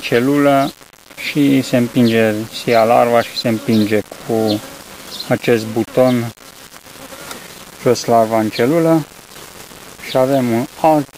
celulă și se împinge, se ia larva și se împinge cu acest buton jos larva în celulă aici avem un alt